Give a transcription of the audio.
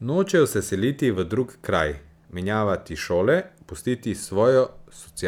Nočejo se seliti v drug kraj, menjavati šole, pustiti svojo